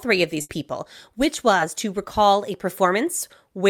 three of these people, which was to recall a performance